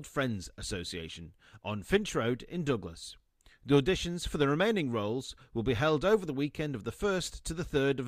Friends Association on Finch Road in Douglas. The auditions for the remaining roles will be held over the weekend of the 1st to the 3rd of